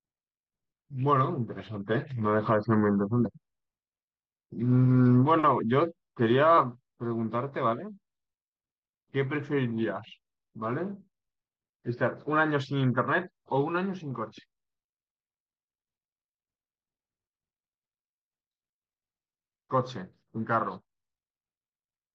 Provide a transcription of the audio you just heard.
Bueno, interesante. No deja de ser muy interesante. Mm, bueno, yo quería preguntarte, ¿vale? ¿Qué preferirías? ¿Vale? ¿Estar un año sin internet o un año sin coche? Coche, un carro.